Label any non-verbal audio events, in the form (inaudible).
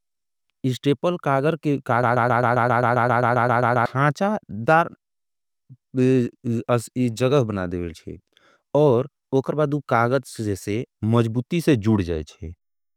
स्टेपल काज़ खाचा (hesitation) दर जगव बना देवल छे। और उकरबादु काज़ से मजबुति से जुड़ जाएचे।